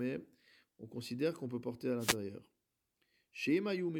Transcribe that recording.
on considère qu'on peut porter à l'intérieur.